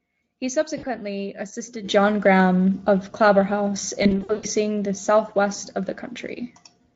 He subsequently assisted John Graham of Claverhouse in policing the south-west of the country.